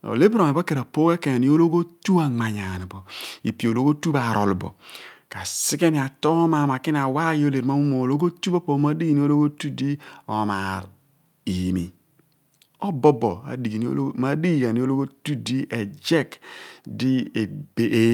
olephiri oony pho ipe ologhiotu pho arol bo. ka sighe ni atoomaam aki awaaghi mughumo ologhio tu di omaar di ezegh di eeph